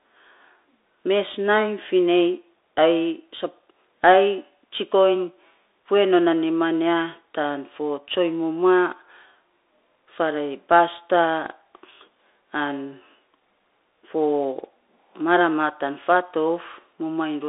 Mes nainy finei ai pue non a niman ya tan fo tsoiny mumua, faarei pasta, an fo marama tan fatouf, mumua iny